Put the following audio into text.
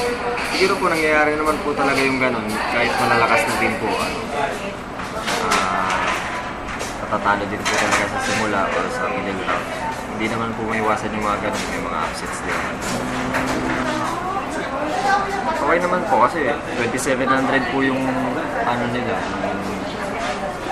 siguro po nangyayari naman po talaga yung ganun kahit malalakas na din po ano, uh, natatalo din po talaga sa simula o sa middle round hindi naman po may iwasan yung mga ganun may mga upsets din okay naman po kasi 2700 po yung ano nila yung